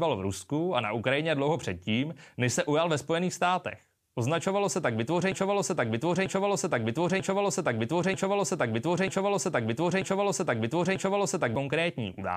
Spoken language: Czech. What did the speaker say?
v Rusku a na Ukrajině dlouho předtím, než se ujal ve Spojených státech. Označovalo se tak vytvoření konkrétní